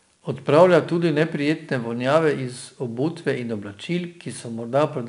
Odpravlja tudi neprijetne vonjave iz obutve in oblačil, ki so morda